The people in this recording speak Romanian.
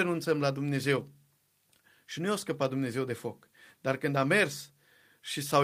renunțăm la Dumnezeu. Și nu i-a scăpat Dumnezeu de foc. Dar când a mers și s-a